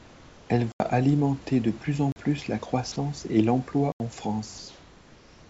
Elle va alimenter de plus en plus la croissance et l’emploi en France.